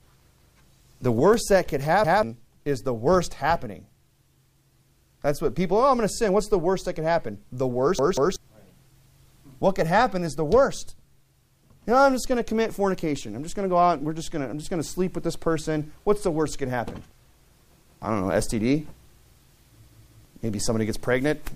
The worst that could happen is the worst happening. That's what people, oh, I'm going to sin. What's the worst that can happen? The worst? What could happen is the worst. You know, I'm just going to commit fornication. I'm just going to go out and we're just going to, I'm just going to sleep with this person. What's the worst that can happen? I don't know, STD? Maybe somebody gets pregnant and